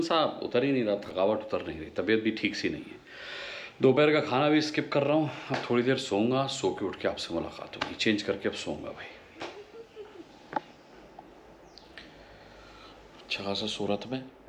सा उतर ही नहीं रहा थकावट उतर नहीं रही तबीयत भी ठीक सी नहीं है दोपहर का खाना भी स्किप कर रहा हूँ अब थोड़ी देर सोऊंगा सो के उठ के आपसे मुलाकात होगी चेंज करके अब सोऊंगा भाई अच्छा खासा था मैं